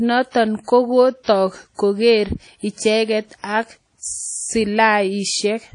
notok kokotok kongeker icheket ak Silaishek